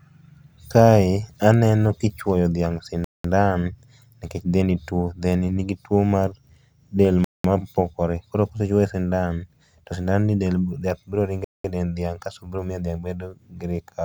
Kae, aneno kichuoyo dhiang' sindan nikech dheni nigi tuo mar del mapokore. Koro kichuoye sindan to sindan ni yath biro ringo e dend dhiang' kasto biro miyo dhiang' recover